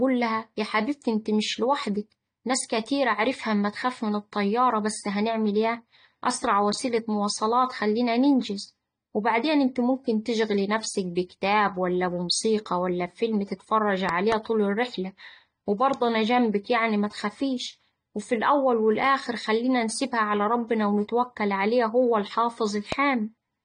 أقولها: يا حبيبتي إنتي مش لوحدك ناس كتيرة أعرفها أما تخاف من الطيارة بس هنعمل إيه، أسرع وسيلة مواصلات خلينا ننجز، وبعدين إنتي ممكن تشغلي نفسك بكتاب ولا بموسيقى ولا بفيلم تتفرجي عليه طول الرحلة وبرده أنا جمبك يعني متخافيش وفي الأول والآخر خلينا نسيبها على ربنا ونتوكل عليه هو الحافظ الحامي.